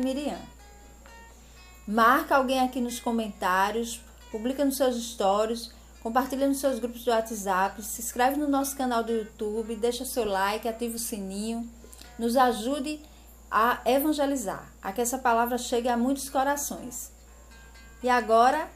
Miriam. Marca alguém aqui nos comentários, publica nos seus stories compartilha nos seus grupos do WhatsApp, se inscreve no nosso canal do YouTube, deixa seu like, ativa o sininho, nos ajude a evangelizar, a que essa palavra chegue a muitos corações. E agora,